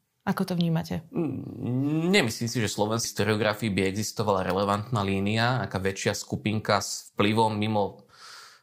ako to vnímate? Mm, nemyslím si, že v slovenskej historiografii by existovala relevantná línia, aká väčšia skupinka s vplyvom mimo e,